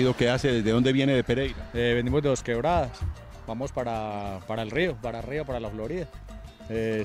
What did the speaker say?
que hace? ¿Desde dónde viene de Pereira? Eh, venimos de Dos Quebradas, vamos para, para el río, para río, para la Florida. Eh,